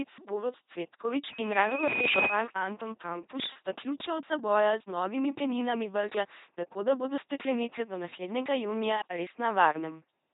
Borut Cvetkovič in radgonski župan Anton Kampuš sta ključe od zaboja z novimi peninami vrgla, tako da bodo steklenice do naslednjega junija res na varnem.